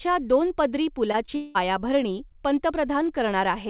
दोन पदरी पुलाची पायाभरणी पंतप्रधान करणार